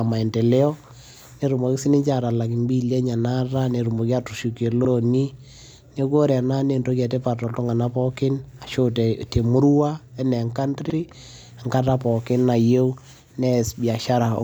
maendeleo, netumoki sii ninche aatalak imbbili enye naata, netumoki aatushukie ilooni, neeku ore ena naa entoki etipat tooltunganak pookin, ashu emurua anaa e country enkata pookin nayieu nees biashara